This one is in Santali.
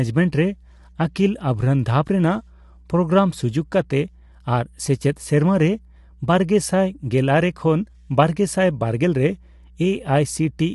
ᱢᱮᱱᱮᱡᱢᱮᱱᱴ ᱨᱮ ᱟᱹᱠᱤᱞ ᱟᱵᱷᱨᱟᱱ ᱫᱷᱟᱯ ᱨᱮᱱᱟᱜ ᱯᱨᱳᱜᱨᱟᱢ ᱥᱩᱡᱩᱠ ᱠᱟᱛᱮ ᱟᱨ ᱥᱮᱪᱮᱫ ᱥᱮᱨᱢᱟᱨᱮ ᱵᱟᱨᱜᱮᱥᱟᱭ ᱜᱮᱞᱟᱨᱮ ᱠᱷᱚᱱ ᱵᱟᱨᱜᱮᱥᱟᱭ ᱵᱟᱨᱜᱮᱞ ᱨᱮ ᱮ ᱟᱭ ᱥᱤ ᱴᱤ